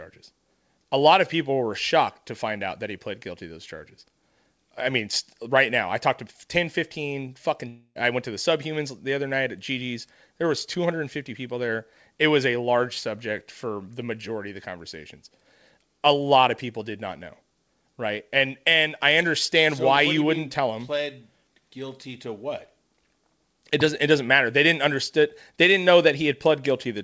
charges a lot of people were shocked to find out that he pled guilty to those charges. I mean, right now, I talked to 10, 15, fucking I went to the subhumans the other night at Gigi's. There was 250 people there. It was a large subject for the majority of the conversations. A lot of people did not know, right? And and I understand so why you wouldn't tell them. Pled guilty to what? It doesn't it doesn't matter. They didn't understood. They didn't know that he had pled guilty to the